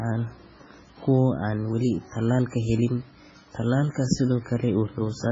kuwa aan weli talaalka helin. Talalka sidoo kale wuxuu sare